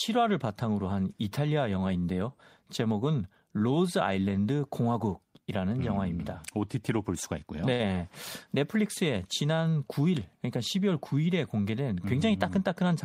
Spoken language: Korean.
실화를 바탕으로 한 이탈리아 영화인데요. 제목은 로즈 아일랜드 공화국 이라는 음, 영화입니다. OTT로 볼 수가 있고요. 네. 넷플릭스에 지난 9일, 그러니까 12월 9일에 공개된 굉장히 음, 따끈따끈한